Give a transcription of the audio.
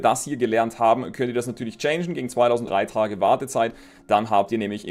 das hier gelernt haben, könnt ihr das natürlich changen gegen 2000 3 Tage Wartezeit. Dann habt ihr nämlich